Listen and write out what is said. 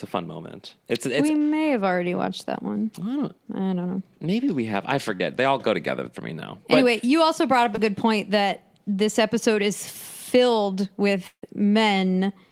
a fun moment. It's, it's we may have already watched that one. I don't. I don't know. Maybe we have. I forget. They all go together for me now. But, anyway, you also brought up a good point that this episode is filled with men